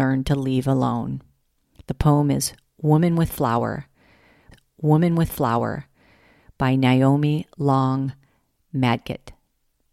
learn to leave alone. The poem is Woman with Flower by Naomi Long Madgett.